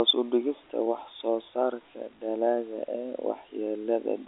u dhigista wax-soo-saarka dalagga ee waxyeelada